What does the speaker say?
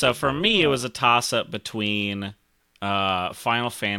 so for me, it was a toss up between uh, Final